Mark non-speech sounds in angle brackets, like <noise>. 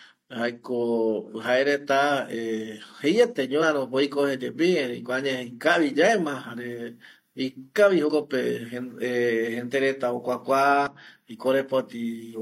jaeko jae reta <hesitation> jeiete ñoraro pe oikoje yepi ereiko añae ikavi yae ma jare ikavi jokope <hesitation> gente reta okuakua ikorepoti